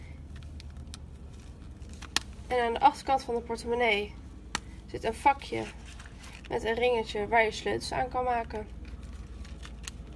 En aan de achterkant van de portemonnee zit een vakje met een ringetje waar je sleutels aan kan maken.